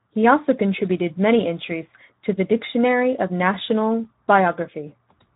He also contributed many entries to the "Dictionary of National Biography".